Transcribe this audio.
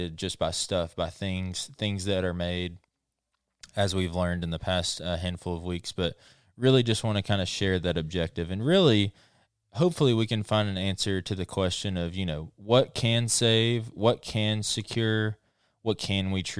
just by stuff, by things, things that are made, as we've learned in the past uh, handful of weeks. But really just want to kind of share that objective and really hopefully we can find an answer to the question of you know what can save what can secure what can we